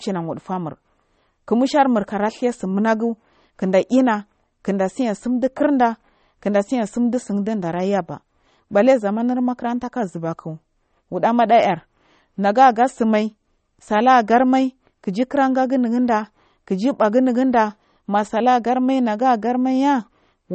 china wuɗufarmu kimusharmur ka kra dhai sumun agu kinda ina kinda tsiya sumdir rda kinda tsiya tsun distun derayaba bale zamanin makarantak azubak wuɗamaɗaar nagaja ta imai suagarmai kiji kragha ghunu ghinda kiti ɓuguwnughida masellagar mai naga gharmaiya